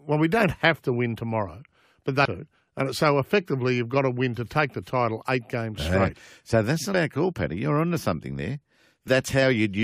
Well, we don't have to win tomorrow, but they'd to. And so effectively, you've got to win to take the title eight games straight. So that's not bad call, Paddy. You're onto something there. that's how you'd